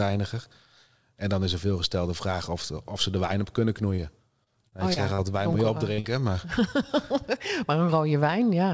allesreiniger. En dan is een veelgestelde vraag of, of ze de wijn op kunnen knoeien. ik oh zeg altijd, wijn moet je opdrinken, maar... maar een rode wijn, ja.